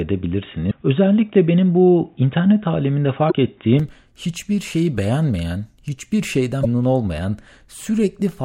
kaybedebilirsiniz. Özellikle benim bu internet aleminde fark ettiğim hiçbir şeyi beğenmeyen, hiçbir şeyden memnun olmayan, sürekli